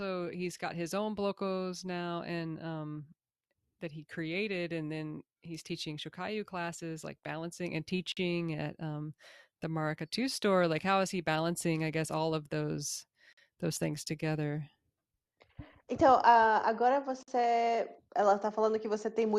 also he's got his own blocos now and um that he created and then he's teaching chocalho classes like balancing and teaching at um the maracatu store like how is he balancing i guess all of those those things together Então, uh, agora você, ela está falando que você tem